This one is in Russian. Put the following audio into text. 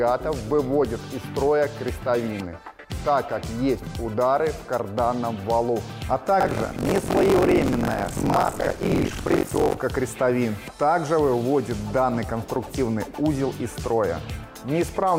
выводят из строя крестовины так как есть удары в карданном валу, а также несвоевременная смазка или шприцовка крестовин также выводит данный конструктивный узел из строя. Неисправности